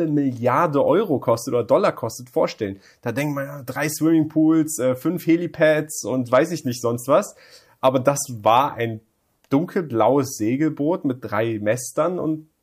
Milliarde Euro kostet oder Dollar kostet, vorstellen. Da denkt man, ja, drei Swimmingpools, äh, fünf Helipads und weiß ich nicht sonst was. Aber das war ein dunkelblaues Segelboot mit drei Mestern und